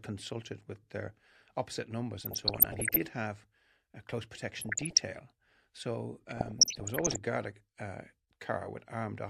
consulted with their opposite numbers and so on, and he did have a close protection detail. So um, there was always a Garda uh, car with armed